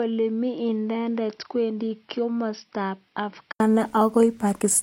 kole mi inendet kwendi kimosta ab Afghan akoi Pakistan.